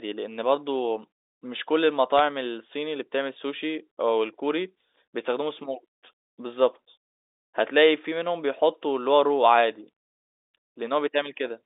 لان برضو مش كل المطاعم الصيني اللي بتعمل سوشي او الكوري بيستخدموا سموك بالظبط هتلاقي في منهم بيحطوا اللي هو رو عادي لان هو بيتعمل كده